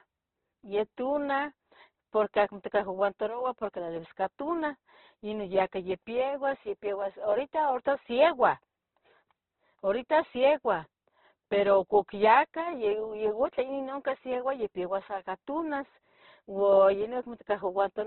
ya tuna, porque acmo itaguantarouah porque tlailibisca tuna, ino yahca yapiebas, yapiebas, horita, horita sieua, horita sieua, pero cuquiyahcah yauyautla ino cah sieua ya piebas yaca tunas, ua yeh ino acmo itaguantarouah